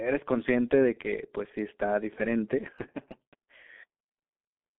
eres consciente de que, pues sí, está diferente.